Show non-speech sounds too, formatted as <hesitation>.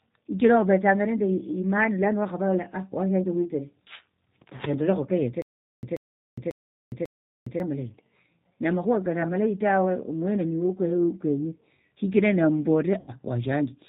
shichira ovetsanga nende imani lano wakhavola <hesitation> owashanje wetsire lakha endolekho lakha endolekho keyetserekho amalayi ta namakhuwa kali amalayi tawe omwene niwe uke ukenyire shichira nambolera washanje